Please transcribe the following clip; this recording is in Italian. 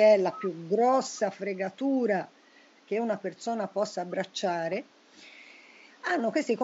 che è la più grossa fregatura che una persona possa abbracciare, hanno questi